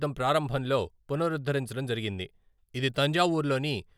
ప్రారంభంలో పునరుద్ధరించడం జరిగింది, ఇది తంజావూర్లోని